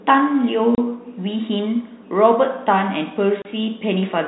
Tan Leo Wee Hin Robert Tan and Percy Pennefather